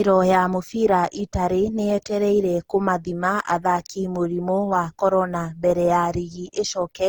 ya mũbira Itarĩ nĩ yetereire kũmathima athaki mũrimũ wa Korona mbere ya rigi ĩcokete